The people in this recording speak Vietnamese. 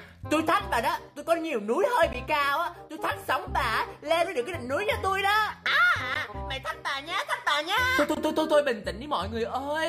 tôi thách bà đó tôi có nhiều núi hơi bị cao á tôi thách sóng bà leo lên được cái đỉnh núi cho tôi đó à mày thách bà nhá thách bà nhá thôi thôi thôi thôi, thôi bình tĩnh đi mọi người